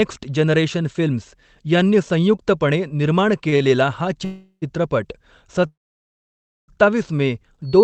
'next Generation Films' यांनी संयुक्तपणे निर्माण केलेला हा चित्रपट सत्तावीस मे दोन हजार सोळा रोजी प्रदर्शित